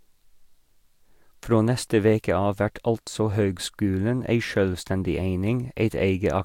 Frå neste veke av vert altså høgskulen ei sjølvstendig eining, eit eige